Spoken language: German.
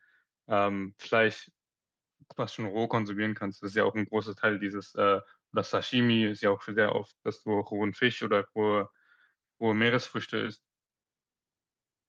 ähm, Fleisch fast schon roh konsumieren kannst. Das ist ja auch ein großer Teil dieses, äh, oder Sashimi ist ja auch sehr oft, dass du rohen Fisch oder rohe, rohe Meeresfrüchte isst.